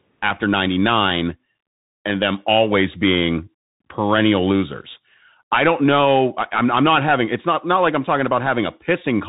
after 99 and them always being perennial losers. I don't know. I, am I'm, I'm not having, it's not, not like I'm talking about having a pissing